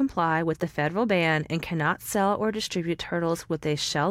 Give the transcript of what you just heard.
comply with the federal ban and cannot sell or distribute turtles with a shell